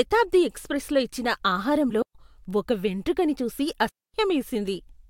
శతాబ్ది ఎక్స్ప్రెస్లో ఇచ్చిన ఆహారంలో ఒక వెంట్రుకను చూసి అసహ్యమేసింది.